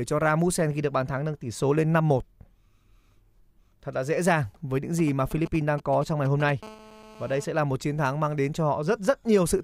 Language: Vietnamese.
cho Ramusen ghi được bàn thắng nâng tỷ số lên 5-1. Thật là dễ dàng với những gì mà Philippines đang có trong ngày hôm nay. Và đây sẽ là một chiến thắng mang đến cho họ rất rất nhiều sự